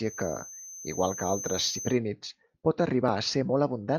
que, igual que altres ciprínids, pot arribar a ser molt abundant